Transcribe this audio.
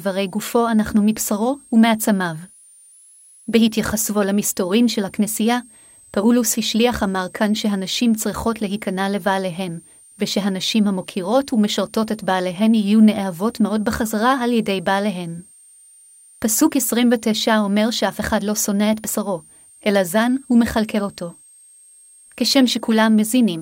איברי גופו אנחנו מבשרו ומעצמיו. בהתייחסו למסתורין של הכנסייה, פאולוס השליח אמר כאן שהנשים צריכות להיכנע לבעליהן, ושהנשים המוקירות ומשרתות את בעליהן יהיו נאהבות מאוד בחזרה על ידי בעליהן. פסוק 29 אומר שאף אחד לא שונא את בשרו, אלא זן ומכלכל אותו. כשם שכולם מזינים,